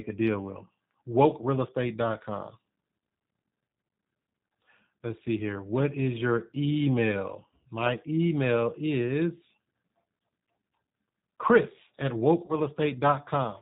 a deal with them. WokeRealestate.com. Let's see here. What is your email? My email is Chris at WokeRealestate.com.